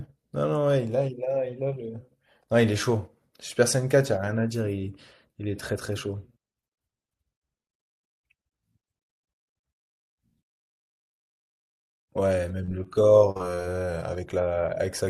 Non, non, ouais, il a, il a, il a le. Non, il est chaud. Super Saiyan 4, il n'y a rien à dire. Il, il est très, très chaud. Ouais, même le corps, euh, avec la, avec sa